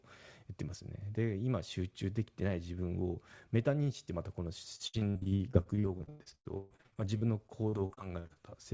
言ってますね。で、今集中できてない自分を、メタ認知ってまたこの心理学用語なんですけど、まあ、自分の行動、考え方、性